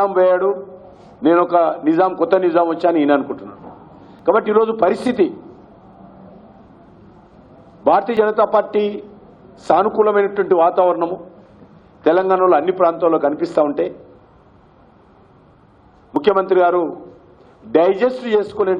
పోయాడు నేను ఒక నిజాం కొత్త నిజాం వచ్చాను ఈయన అనుకుంటున్నాను కాబట్టి ఈరోజు పరిస్థితి భారతీయ జనతా పార్టీ సానుకూలమైనటువంటి వాతావరణము తెలంగాణలో అన్ని ప్రాంతాల్లో కనిపిస్తూ ఉంటే ముఖ్యమంత్రి గారు డైజెస్ట్ చేసుకునేటువంటి